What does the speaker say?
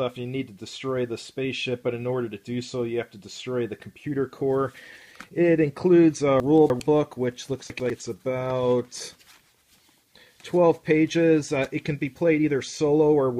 And you need to destroy the spaceship, but in order to do so, you have to destroy the computer core. It includes a rule book, which looks like it's about 12 pages. Uh, it can be played either solo or